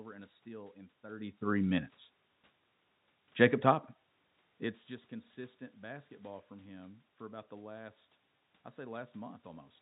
and a steal in 33 minutes. Jacob Toppin. It's just consistent basketball from him for about the last, I say last month almost.